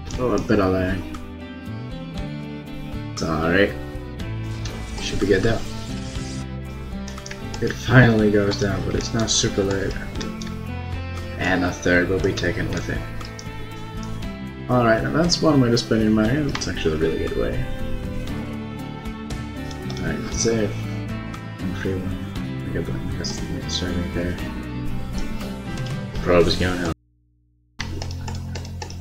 Oh, a bit of learning. Sorry. Should we get down? It finally goes down, but it's now super late and a third will be taken with it. Alright, now that's one way to spend your money. That's actually a really good way. Alright, save. And free one. I get that because the next right there. Probe's going home.